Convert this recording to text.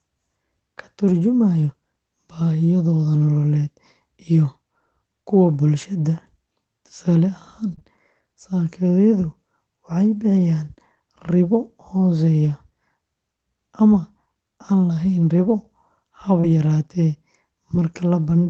ka turjumaya baahiyahooda nololeed iyo kuwa bulshada; tusaale ahaan, SACCO-yadu waxay bixiyaan ribo hooseysa ama aan lahayn ribo haba yaraatee marka la